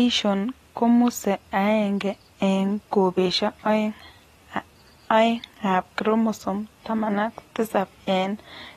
Deletion komusee aeng'e eng' kopisiek oeng' ab chromosome 17 eng'